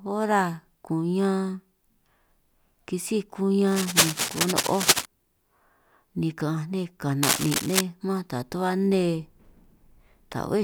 ora kuñan kisíj kuñan ni kono'oj, ni ka'anj nej kana'nin' nej man ta tu'hua nne ta be'é